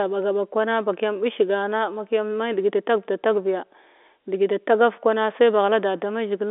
ɓaga bag kwana ba kiyam ɓish gana makiya ma’i degit da tagevda tag biya degit da tagav kwana sai ba ghat da da mazhigila